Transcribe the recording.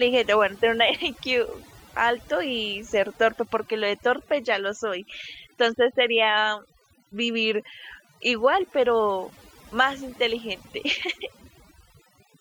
bueno, tener un IQ alto y ser torpe, porque lo de torpe ya lo soy. Entonces sería vivir igual, pero más inteligente.